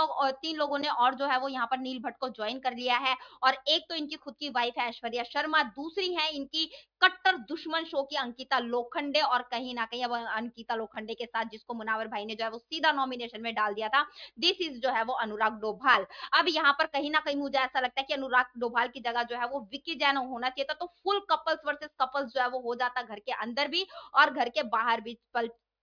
लोग और तीन लोगों ने और जो है वो यहाँ पर नील भट्ट को ज्वाइन कर लिया है और एक तो इनकी खुद की वाइफ है ऐश्वर्या शर्मा दूसरी है इनकी कट पर दुश्मन शो की अंकिता लोखंडे और कहीं ना कहीं अब अंकिता लोखंडे के साथ जिसको मुनावर भाई ने जो है वो सीधा नॉमिनेशन में डाल दिया था दिस इज जो है वो अनुराग डोभाल अब यहाँ पर कहीं ना कहीं मुझे ऐसा लगता है कि अनुराग डोभाल की जगह जो है वो विकी जैन होना चाहिए था तो फुल कपल्स वर्सेस कपल्स जो है वो हो जाता घर के अंदर भी और घर के बाहर भी